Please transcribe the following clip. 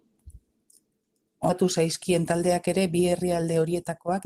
batu zaizkien taldeak ere bi herrialde horietakoak